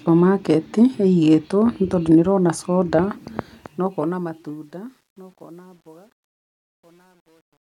supermarket i ĩigĩtwo nĩ tondũ nĩ ũrona soda, na ũkona matunda, na ũkona mboga, ũkona ngongeti,